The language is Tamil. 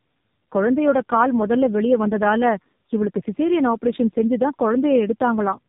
கொழந்தையோட கால் மொதல்ல வெளியே வந்ததால, இவளுக்கு சிசேரியன் ஆப்பரேஷன் செஞ்சுதான் கொழந்தைய எடுத்தாங்களாம்.